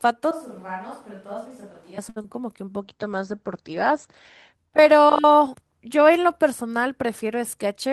zapatos urbanos, pero todas mis zapatillas son como que un poquito más deportivas. Pero yo en lo personal prefiero Skechers